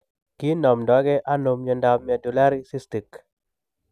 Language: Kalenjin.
kinomdoge ano miondap medullary cystic.